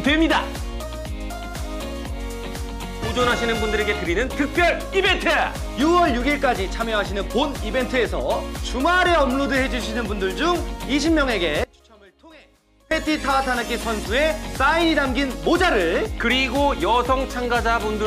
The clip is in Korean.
됩니다. 도전하시는 분들에게 드리는 특별 이벤트! 6월 6일까지 참여하시는 본 이벤트에서 주말에 업로드해 주시는 분들 중 20명에게 패티 타와타나키 선수의 사인이 담긴 모자를 그리고 여성 참가자분들